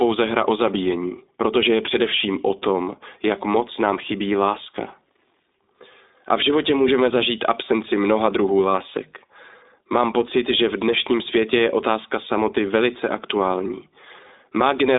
pouze hra o zabíjení, protože je především o tom, jak moc nám chybí láska. A v životě můžeme zažít absenci mnoha druhů lásek. Mám pocit, že v dnešním světě je otázka samoty velice aktuální. Má generace